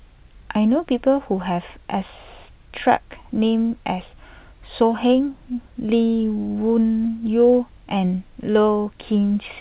I know people who have as track name as So Heng Lee Wung Yew and Low King